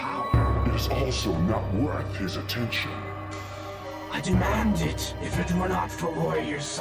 power. It is also not worth his attention. I demand it. If it were not for warriors such